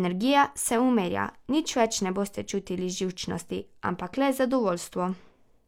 Energija se umirja, nič več ne boste čutili živčnosti, ampak le zadovoljstvo.